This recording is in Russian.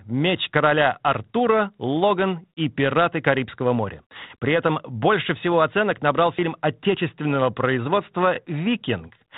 «Меч короля Артура», «Логан» и «Пираты Карибского моря». При этом больше всего оценок набрал фильм отечественного производства «Викинг»,